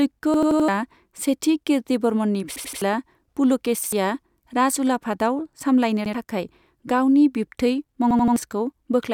चालुक्य राजा सेथि कीर्तिवर्मननि फिसाज्ला पुलकेशीया राजउलाफाद सामलायनो थाखाय गावनि बिब्थै मंगलेशखौ